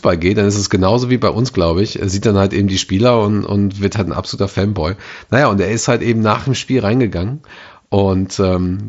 geht, dann ist es genauso wie bei uns, glaube ich. Er sieht dann halt eben die Spieler und, und wird halt ein absoluter Fanboy. Naja, und er ist halt eben nach dem Spiel reingegangen und ähm,